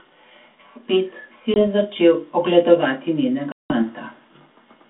Spet si je začel ogledovati njenega fanta.